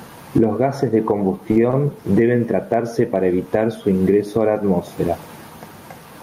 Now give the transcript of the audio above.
Los gases de combustión deben tratarse para evitar su ingreso a la atmósfera.